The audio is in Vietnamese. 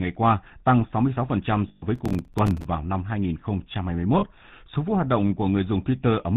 ngày qua, tăng 66% với cùng tuần vào năm 2021. Số vụ hoạt động của người dùng Twitter ở mức